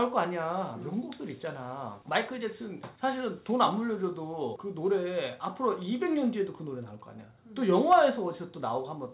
거 아니야. 명곡들 있잖아. 마이클 잭슨 사실은 돈 안 물려줘도 그 노래 앞으로 200년 뒤에도 그 노래 나올 거 아니야. 음. 또 영화에서 어디서 또 나오고 한번